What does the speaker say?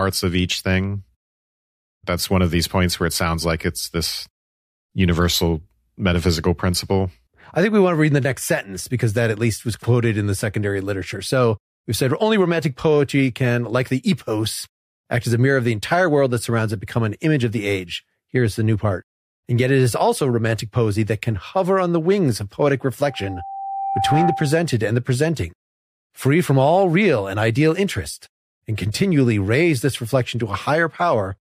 parts of each thing. That's one of these points where it sounds like it's this universal metaphysical principle. I think we want to read the next sentence because that at least was quoted in the secondary literature. So we've said only romantic poetry can, like the epos, act as a mirror of the entire world that surrounds it, become an image of the age. Here's the new part. And yet it is also romantic poesy that can hover on the wings of poetic reflection between the presented and the presenting, free from all real and ideal interest, and continually raise this reflection to a higher power,